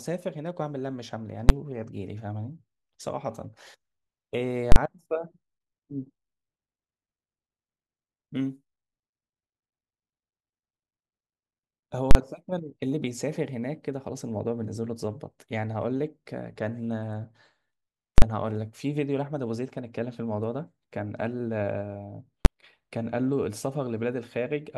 هسافر هناك واعمل لم شمل يعني وهي تجيلي فاهماني صراحه إيه عارفه م- م. هو الفكره اللي بيسافر هناك كده خلاص الموضوع بالنسبه له اتظبط يعني هقول لك كان كان هقول لك في فيديو لاحمد ابو زيد كان اتكلم في الموضوع ده كان قال كان قال له السفر لبلاد الخارج